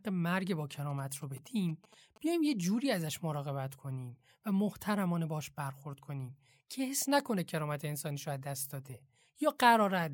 مرگ با کرامت رو بدیم بیایم یه جوری ازش مراقبت کنیم و محترمانه باش برخورد کنیم که حس نکنه کرامت انسانیش شو از دست داده یا قرار از